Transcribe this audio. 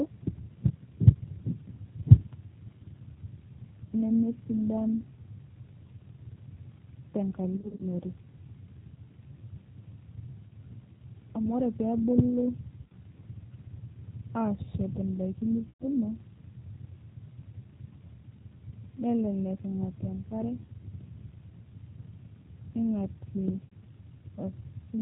nemesidan tenkalo eunore amu ore pee ebulu aashep ndaiki naa kelelek ing'atie enkare ning'atie osinyai,